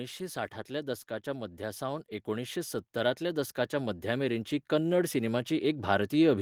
एकुणीसशें साठांतल्या दसकाच्या मध्यासावन एकुणीसशें सत्तरांतल्या दसकाच्या मध्यामेरेनची कन्नड सिनेमाची एक भारतीय अभिनेत्री.